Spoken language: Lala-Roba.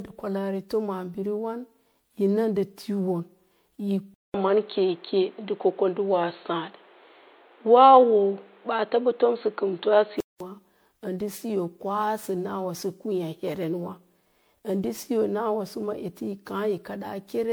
kwalaarita maabiriwan, yi na ndə tiwon yi oaman ke ke ndə ko ko ndə wa sáád. Wawo baata bə tomsə kəmto a sinwá, ndə siyo kwasə nawaso kwííyá herenwá, ə ndə siyo nawaso ete yi káá yi kaɗaa kerera